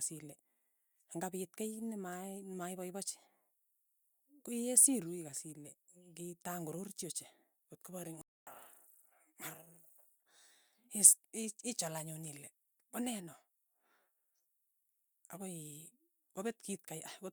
ile ng'apit kei nimae nimaipapachi, koyesiru ikas ile ng'itangurur chii ochei, kotkopare ng'orrrr ng'orrrr. is ich ichol anyun ile koneno, akoiii kopet kitkei aa.